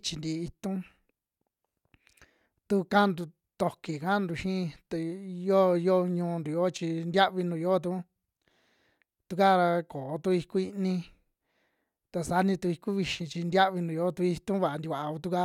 ichi ntii itun tu kantu toki kantu xii tu yo, yo ñu'untu yoo chi ntavi nuu yiotu tuka ra koo tu iku iini, ta saa ni tu iku vixi chi ntiavi nu yoo tu, itu vaa tikua kutu'ka,